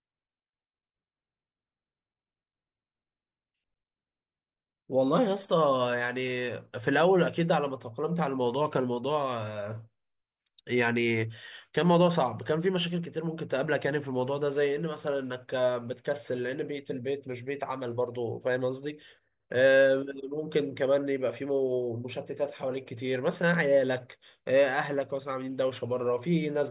والله يا اسطى يعني في الاول اكيد على ما تأقلمت على الموضوع كان الموضوع آه، يعني كان موضوع صعب كان في مشاكل كتير ممكن تقابلك يعني في الموضوع ده زي ان مثلا انك آه، بتكسل لان بيئه البيت مش بيئه عمل برضو فاهم قصدي آه، ممكن كمان يبقى في مو- مشتتات حواليك كتير مثلا عيالك آه، اهلك مثلا عاملين دوشه بره في ناس